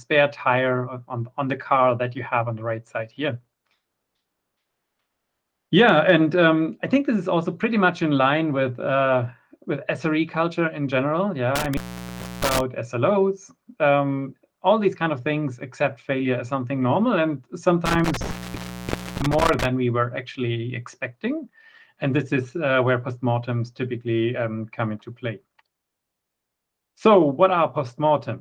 spare tire on, on the car that you have on the right side here. Yeah, and um, I think this is also pretty much in line with uh, with SRE culture in general. Yeah, about SLOs, um, all these kind of things accept failure as something normal, and sometimes than we were actually expecting, and this is uh, where postmortems typically um, come into play. So, what are postmortems?